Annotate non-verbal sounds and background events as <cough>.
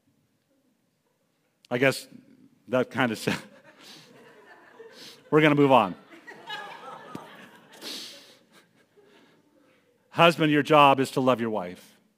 I guess that kind of <laughs> said. We're going to move on. Husband, your job is to love your wife.